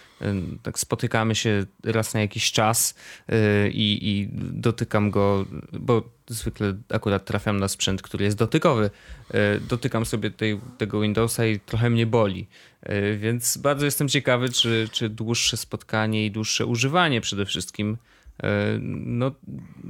tak spotykamy się raz na jakiś czas y, i, i dotykam go, bo zwykle akurat trafiam na sprzęt, który jest dotykowy. Y, dotykam sobie tej, tego Windowsa i trochę mnie boli. Y, więc bardzo jestem ciekawy, czy, czy dłuższe spotkanie i dłuższe używanie przede wszystkim no,